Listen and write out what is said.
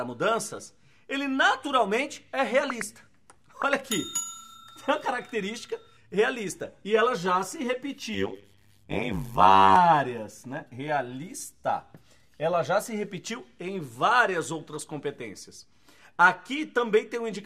a mudanças, ele naturalmente é realista. Olha aqui. Tem uma característica realista. E ela já se repetiu em várias, né? Realista. Ela já se repetiu em várias outras competências. Aqui também tem um